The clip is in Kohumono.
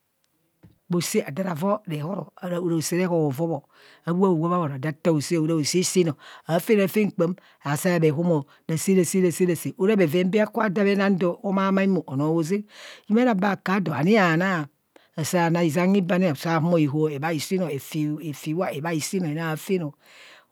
Bhosạạ adaa ra vor rehora aro ora khosạạ reho ovob, awop a wop abhoro ataa bhosaa aro ora bhosaa isin o, afan afan kpam saa bhehuma rasạạ rasạạ rasạạ ora bheven baa akubho da ma do okubho omai mai do onoo hoveng. Ujumene abakado ani habha naa, saa na 12am ibhe, saa bhahumo bhe hops e bhai isin, efi iwa ebai isin ana aafeni